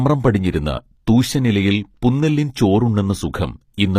ചമ്രം പടിഞ്ഞിരുന്ന് തൂശനിലയിൽ പുന്നെല്ലിൻ ചോറ് ഉണ്ണുന്ന സുഖം ഇന്ന്